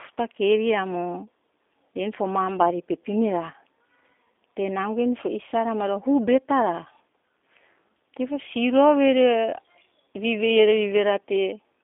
ta keri amo eni fo umbari pepemi ra te eni fo nango pisara no be ta ra tefo siro avo re vivi e ra te